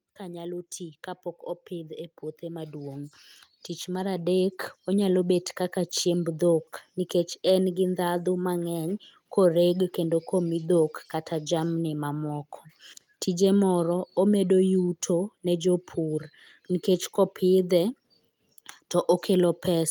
kanyalo tii kapok opidh e puothe maduong' .Tich mar adek onya bet kaka chiemb dhok nikech en gi ndhadhu mangeny koreg kendo komi dhok kata jamni mamoko. Tije moro omedo yuto ne jopur nikech kopidhe to okelo pesa